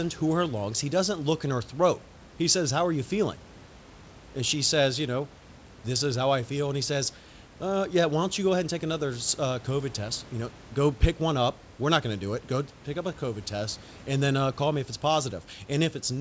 to her lungs. He doesn't look in her throat. He says, "How are you feeling?" And she says, "You know, this is how I feel." And he says, uh, yeah, why don't you go ahead and take another uh, COVID test? You know, go pick one up. We're not going to do it. Go pick up a COVID test and then uh, call me if it's positive. And if it's